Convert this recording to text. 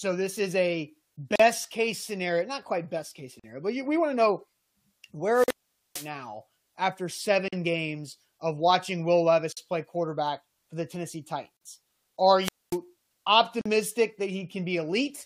So this is a best case scenario, not quite best case scenario, but you, we want to know where now after seven games of watching Will Levis play quarterback for the Tennessee Titans? Are optimistic that he can be elite?